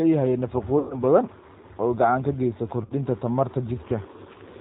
leeyahay nafaqooyin badan oo gacan ka geysta kordhinta tamarta jidhka.